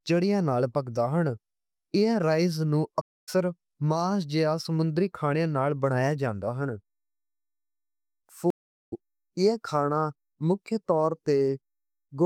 جڑیاں نال پکدا اے۔ ایہ رائس نوں اکثر ماس جا سمندری کھانے نال بنایا جاندا اے۔ فوفو ایہ کھانا مُکھ طور تے